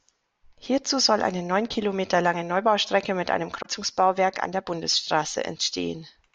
Hierzu soll eine neun Kilometer lange Neubaustrecke mit einem Kreuzungsbauwerk an der Bundesstraße entstehen.